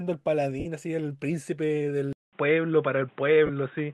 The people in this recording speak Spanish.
el paladín, así, el príncipe del pueblo para el pueblo, así.